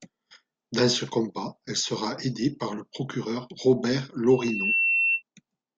Dans ce combat elle sera aidée par le procureur Robert Laurino.